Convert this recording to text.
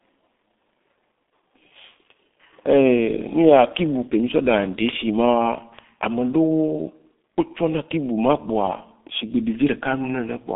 enuya, kibu ke mi sɔ ɖana deshi mawoa, ame ɖewo, o tsɔna kibu ma kpoa, shigbe biedzĩ ɖeka nu nene kpoa